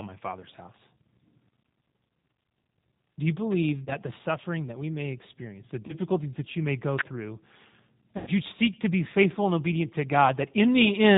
my father's house. Do you believe that the suffering that we may experience, the difficulties that you may go through, you seek to be faithful and obedient to God, that in the